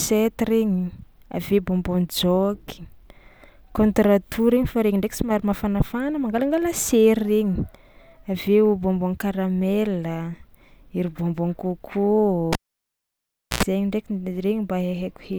sucette regny, avy eo bonbon jok, contre-tout regny fô regny ndraiky somary mafanafana mangalangala sery regny, avy eo bonbon caramel a, ery bonbon coco, zay ndraiky le regny mba haihaiko